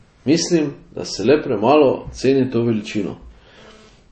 Mislim, da se le premalo ceni to veličino.